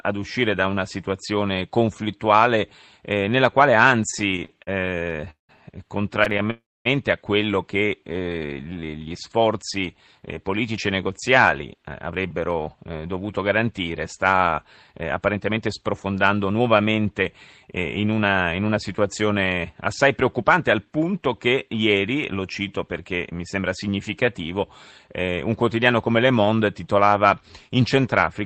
ad uscire da una situazione conflittuale eh, nella quale anzi eh, contrariamente a quello che eh, gli sforzi eh, politici e negoziali eh, avrebbero eh, dovuto garantire, sta eh, apparentemente sprofondando nuovamente eh, in una, in, una, situazione assai preoccupante al punto che ieri, lo cito perché mi sembra significativo, un quotidiano come Le Monde titolava In Centrafrica